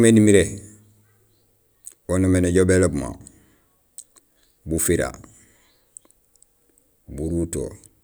nimiré wo noomé néjoow béloob ma: bufira, buruto,